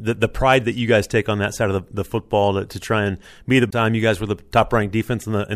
the, the pride that you guys take on that side of the, the football to, to, try and be the time, you guys were the top ranked defense in the in